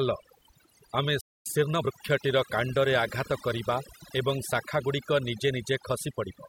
ଚାଲ, ଆମେ ଶୀର୍ଣ୍ଣ ବୃକ୍ଷଟିର କାଣ୍ଡରେ ଆଘାତ କରିବା ଏବଂ ଶାଖାଗୁଡ଼ିକ ନିଜେ ନିଜେ ଖସି ପଡ଼ିବ ।